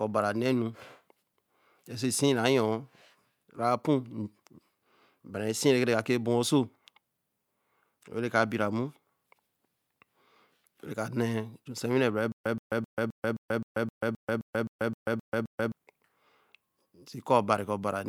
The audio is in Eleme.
anɛ nu sii rā yɔɔ ra ti pu bārā esii rɛ bɔɔso werɛ ka bira mmu were kanɛ nsɛnwinɛ bārā si kabari kɔbari